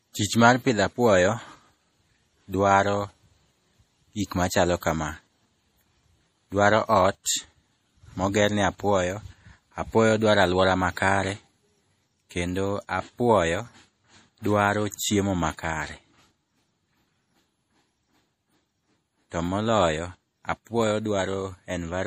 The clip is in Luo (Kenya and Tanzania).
Tich mar pidhapuoyo dwaro gik machalo kama. Dwaro ot mogerne apuoyo, apuoyo dwaro alwora makare kendo apuoyo dwaro chiemo makare. To moloyo, apuoyo dwaro enviroment